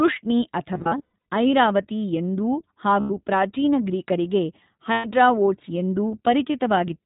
ಪುರುಷ್ಣಿ ಅಥವಾ ಐರಾವತಿ ಎಂದೂ ಹಾಗೂ ಪ್ರಾಚೀನ ಗ್ರೀಕರಿಗೆ ಹೈಡ್ರಾವೋಟ್ಸ್ ಎಂದೂ ಪರಿಚಿತವಾಗಿತ್ತು.